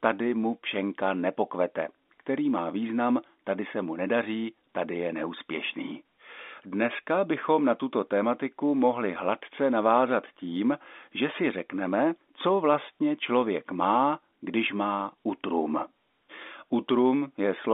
tady mu pšenka nepokvete, který má význam tady se mu nedaří, tady je neúspěšný. Dneska bychom na tuto tématiku mohli hladce navázat tím, že si řekneme, co vlastně člověk má, když má utrum. Utrum je slovo